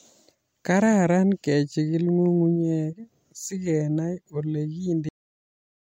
Kararan kejigil nyung'unyek sikenai olekindeitoi